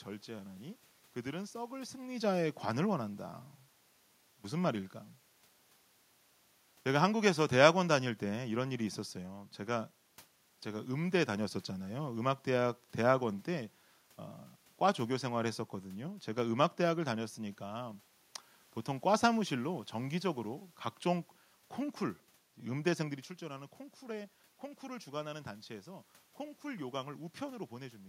절제하나니 그들은 썩을 승리자의 관을 원한다. 무슨 말일까? 제가 한국에서 대학원 다닐 때 이런 일이 있었어요. 제가 제가 음대 다녔었잖아요. 음악대학 대학원 때과 어, 조교 생활했었거든요. 을 제가 음악대학을 다녔으니까 보통 과 사무실로 정기적으로 각종 콩쿨 음대생들이 출전하는 콩쿨에 콩쿨을 주관하는 단체에서 콩쿨 요강을 우편으로 보내줍니다.